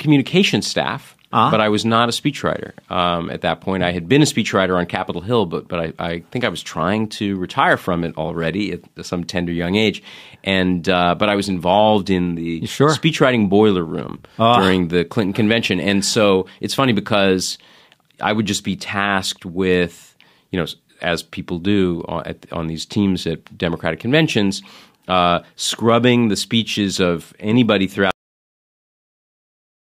communications staff, uh-huh. but I was not a speechwriter um, at that point. I had been a speechwriter on Capitol Hill, but but I, I think I was trying to retire from it already at some tender young age, and uh, but I was involved in the sure? speechwriting boiler room ah. during the Clinton convention, and so it's funny because I would just be tasked with you know as people do on, uh, at, on these teams at Democratic conventions uh, scrubbing the speeches of anybody throughout